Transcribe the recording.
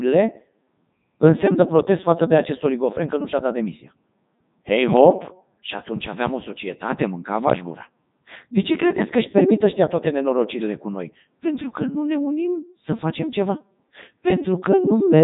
drumurile în semn de protest față de acest oligofren că nu și-a dat demisia. Hei hop! Și atunci aveam o societate, mânca aș gura. De ce credeți că își permită ăștia toate nenorocirile cu noi? Pentru că nu ne unim să facem ceva. Pentru că nu